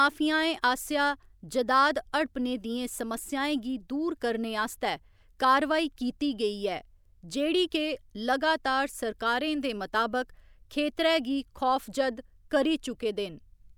माफियाएं आसेआ जैदाद हड़पने दियें समस्याएं गी दूर करने आस्तै कार्रवाई कीती गेई ऐ, जेह्‌‌ड़ी के लगातार सरकारें दे मताबक, खेतरै गी खौफजद करी चुके दे न।